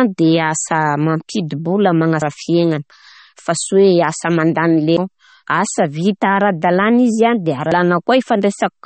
de asa mampidi-bola magnasara fiaignana fa sy hoe asa mandany lera foana, asa vita ara-dàlana izy a de ara-dàlana koa i fandraisako